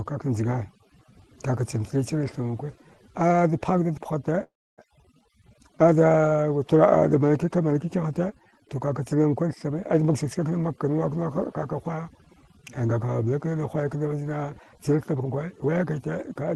kaka ngaya kaka chantri chantthamnkwa ada phahdat phata da tura damanaki kiha da manaki kihata to kaka chnankwa thamma daida mak sagchka kana makka nuwak nuwakha kaka huwaya ngaka blakak dahuwai knava znachnat thamkan nkwa wayakita